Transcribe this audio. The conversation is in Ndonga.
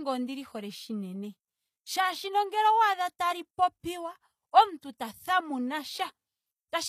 ondili hole shinene. Shaashino ngele owaadha tali popiwa. omuntu ta thamuna sha. tashi